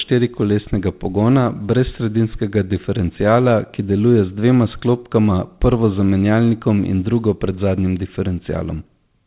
štirikolesnega pogona brez sredinskega diferenciala, ki deluje z dvema sklopkama, prvo za menjalnikom in drugo pred zadnjim diferencialom.